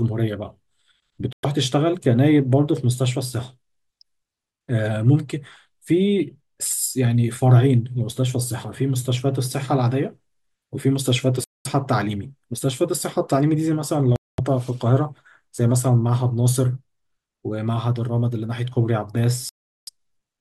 الجمهورية بقى بتروح تشتغل كنايب برضه في مستشفى الصحة آه ممكن في س- يعني فرعين لمستشفى الصحة في مستشفيات الصحة العادية وفي مستشفيات الصحة التعليمي مستشفيات الصحة التعليمي دي زي مثلا لو أنت في القاهرة زي مثلا معهد ناصر ومعهد الرمد اللي ناحية كوبري عباس